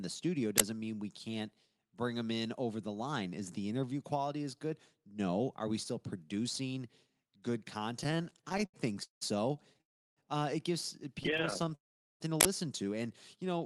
the studio doesn't mean we can't bring them in over the line. Is the interview quality as good? No. Are we still producing good content? I think so. Uh, it gives people yeah. something to listen to. And, you know,